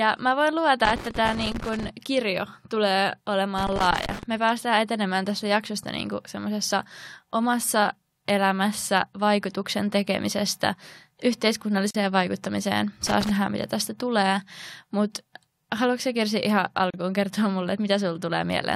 Ja mä voin luota, että tämä niin kun, kirjo tulee olemaan laaja. Me päästään etenemään tässä jaksosta niin semmoisessa omassa elämässä vaikutuksen tekemisestä yhteiskunnalliseen vaikuttamiseen. Saas nähdä, mitä tästä tulee. Mutta haluatko Kirsi ihan alkuun kertoa mulle, että mitä sulla tulee mieleen